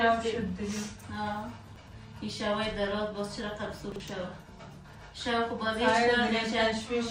بیرفتی این شوای درات باز چرا قبصوب شده؟ شوق بازی آره